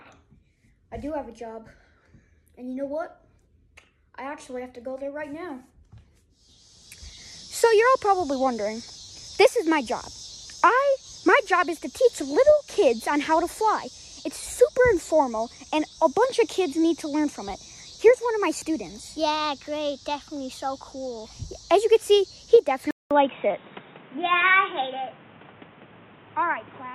I do have a job, and you know what? I actually have to go there right now. So you're all probably wondering, this is my job. I my job is to teach little kids on how to fly. It's super informal, and a bunch of kids need to learn from it. Here's one of my students. Yeah, great. Definitely so cool. As you can see, he definitely likes it. Yeah, I hate it. All right, class,